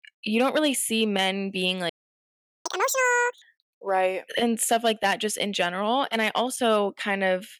You don't really see men being like emotional, right? And stuff like that just in general. And I also kind of